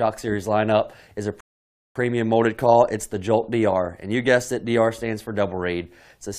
Shock Series lineup is a premium molded call. It's the Jolt DR, and you guessed it, DR stands for double reed. It's the